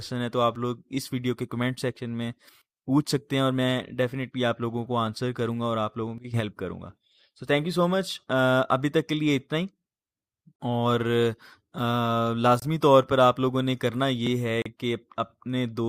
question है तो आप लोग इस वीडियो के कमेंट सेक्शन में पूछ सकते हैं और मैं डेफिनेटली आप लोगों को आंसर करूंगा और आप लोगों की हेल्प करूंगा so thank you so much अभी तक के लिए इतना ही और लाजमी तौर पर आप लोगों ने करना ये है कि अपने